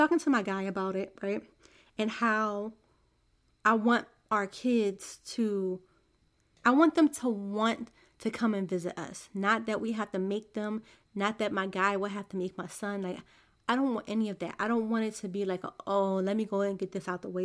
talking to my guy about it, right? And how I want our kids to, I want them to want to come and visit us. Not that we have to make them, not that my guy will have to make my son. Like, I don't want any of that. I don't want it to be like, a, oh, let me go and get this out the way